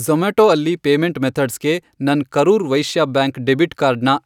ಜೊ಼ಮ್ಯಾಟೊ ಅಲ್ಲಿ ಪೇಮೆಂಟ್ ಮೆಥಡ್ಸ್ಗೆ ನನ್ Karur Vysya bank debit card ನ